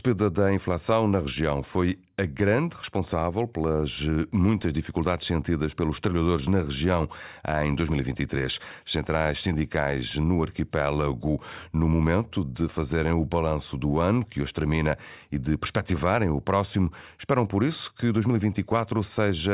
subida da inflação na região foi a grande responsável pelas muitas dificuldades sentidas pelos trabalhadores na região em 2023. Centrais sindicais no arquipélago, no momento de fazerem o balanço do ano, que hoje termina, e de perspectivarem o próximo, esperam por isso que 2024 seja